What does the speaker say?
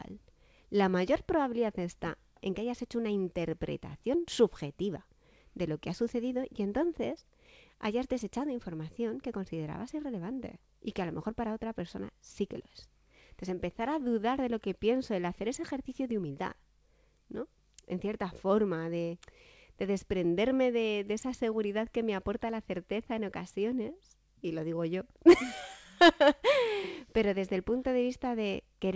la mayor probabilidad está en que hayas hecho una interpretación subjetiva de lo que ha sucedido y entonces hayas desechado información que considerabas irrelevante y que a lo mejor para otra persona sí que lo es. Entonces empezar a dudar de lo que pienso, el hacer ese ejercicio de humildad, ¿no? En cierta forma, de, de desprenderme de, de esa seguridad que me aporta la certeza en ocasiones, y lo digo yo. Pero desde el punto de vista de querer